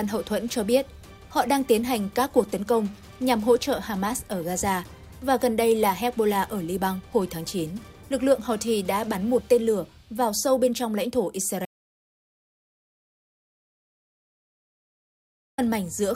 hậu thuẫn cho biết, họ đang tiến hành các cuộc tấn công nhằm hỗ trợ Hamas ở Gaza và gần đây là Hezbollah ở Liban hồi tháng 9. Lực lượng Houthi đã bắn một tên lửa vào sâu bên trong lãnh thổ Israel phân mảnh giữa